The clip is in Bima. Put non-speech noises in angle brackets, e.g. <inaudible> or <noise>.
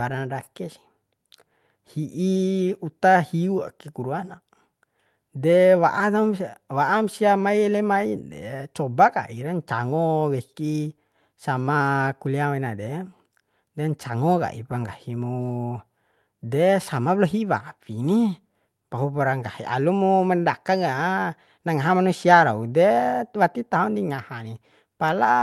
waran ara ake sih <noise> hi'i uta hiu akeku ruana de wa'a taho <hesitation> wa'am sia mai ele main de coba kaira ncango weki sama kulia mena de de ncango kaipa nggahi mu de sama laop hi'i wawi ni pahupara nggahi alumu ma ndaka ka na ngaha bune sia rau de <hesitation> wati tahon di ngaha ni pala